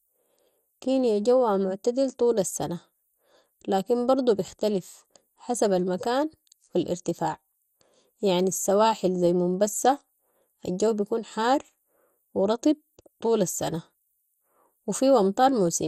كينيا جوها معتدل طول السنة ، لكن برضو بختلف حسب المكان والارتفاع يعني السواحل زي ممبسه الجو بكون حار و رطب طول السنة وفيهو امطار موسمية